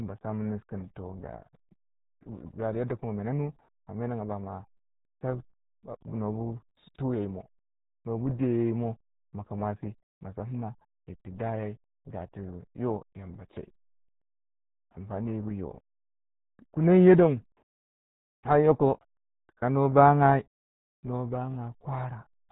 samin kin to ga yadda ku mo menanu ma menanga ba ma sei nwo bu tuyo yimo, nwo bu diyo yo yi mo maka mwasi ma sa pina yirti dayai ga tu yo yamba che, ampani wu yo kunon yo don har yoko ka nwo bangai nwo banga kwara